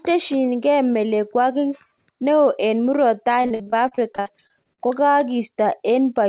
Nekiteshingee melekwangik ne o en murot tai nepo Africa kokakista en